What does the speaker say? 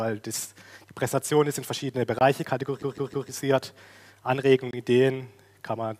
weil das, die Präsentation ist in verschiedene Bereiche kategorisiert. Anregungen, Ideen, kann man